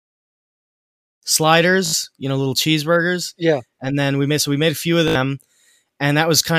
we made um sliders you know little cheeseburgers yeah and then we made so we made a few of them and that was kind